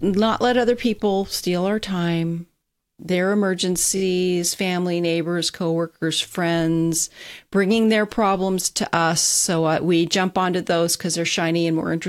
oh, not let other people steal our time, their emergencies, family, neighbors, coworkers, friends, bringing their problems to us so uh, we jump onto those because they're shiny and more